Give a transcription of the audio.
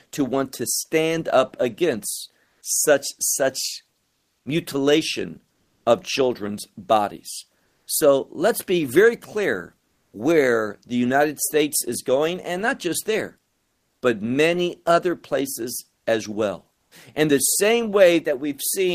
to want to stand up against such such mutilation of children's bodies. So let's be very clear where the United States is going, and not just there, but many other places as well. And the same way that we've seen